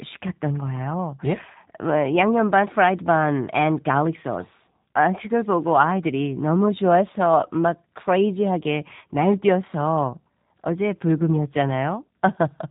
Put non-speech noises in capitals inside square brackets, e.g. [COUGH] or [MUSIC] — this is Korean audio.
시켰던 거예요. 예? 뭐, 양념 반, 프라이드 반, and garlic sauce. 아, 그걸 보고 아이들이 너무 좋아서 막 크레이지하게 날뛰어서 어제 불금이었잖아요. [LAUGHS]